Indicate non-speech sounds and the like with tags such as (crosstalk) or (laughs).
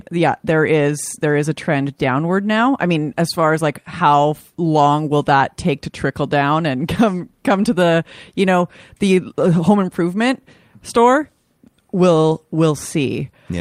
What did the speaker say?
Yeah, there is there is a trend downward now. I mean, as far as like how long will that take to trickle down and (laughs) come come to the you know the uh, home improvement store? We'll we'll see. Yeah.